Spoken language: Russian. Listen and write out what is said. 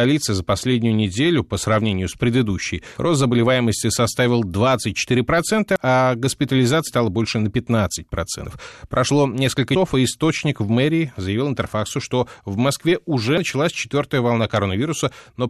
столице за последнюю неделю, по сравнению с предыдущей, рост заболеваемости составил 24%, а госпитализации стало больше на 15%. Прошло несколько часов, и источник в мэрии заявил Интерфаксу, что в Москве уже началась четвертая волна коронавируса, но